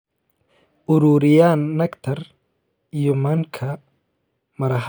ururiyaan nectar iyo manka, mara